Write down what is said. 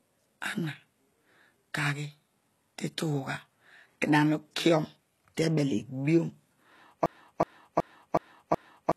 ana kaghir kiturgha kedio ana lukion to belogbun